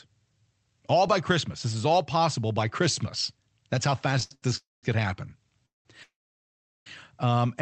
all by Christmas. This is all possible by Christmas. That's how fast this could happen. Um,